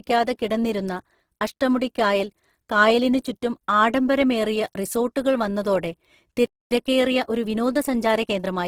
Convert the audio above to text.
കിടന്നിരുന്ന അഷ്ടമുടിക്കായൽ, കായലിനുചുറ്റും ആഡംബരമേറിയ റിസോർട്ടുകൾ വന്നതോടെ തിരക്കേറിയ ഒരു വിനോദസഞ്ചാരകേന്ദ്രമായി